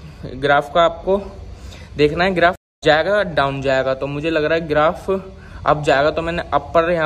graph का आपको देखना है ग्राफ जाएगा डाउन जाएगा तो मुझे लग रहा है ग्राफ अप जाएगा तो मैंने अप पर यहाँ